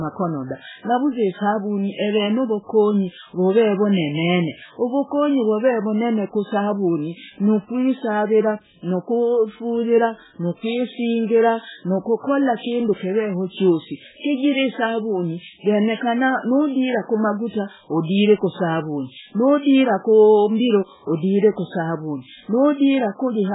kumakonoda navuza isavuni evenovokonyi vove vonene ovokonyi vove vonene kusavuni nukwisavira. kufuyira nukwisingira nukokolaku kindu keveho chosi kijira isavuni genyekana nudira kuriha udire kusavuni nudirakumbiru udire kusavuni nudira kuriha